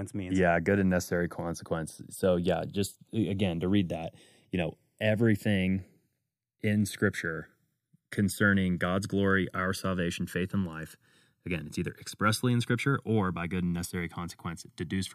means? Yeah, good and necessary consequence. So yeah, just again to read that, you know, everything in scripture concerning God's glory, our salvation, faith and life. Again, it's either expressly in scripture or by good and necessary consequence deduced